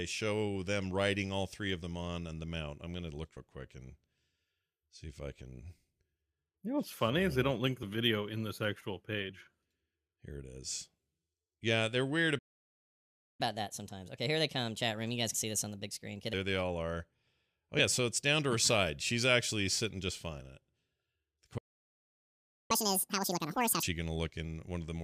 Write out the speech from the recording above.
show them riding all three of them on on the mount. I'm going to look real quick and see if I can You know what's funny is they don't link the video in this actual page. Here it is. Yeah, they're weird about that sometimes. Okay, here they come, chat room. You guys can see this on the big screen. Okay, there they all are. Oh yeah, so it's down to her side. She's actually sitting just fine in it. The question is, how will she look on a horse? How's she going to look in one of the more